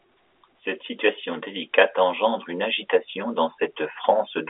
Cette situation délicate engendre une agitation dans cette France